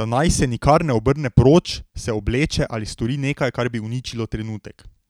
Da naj se nikar ne obrne proč, se obleče ali stori nekaj, kar bi uničilo trenutek.